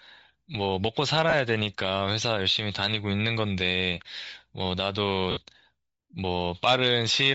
뭐 먹고 살아야 되니까 회사 열심히 다니고 있는 건데 뭐 나도 뭐 빠른 시일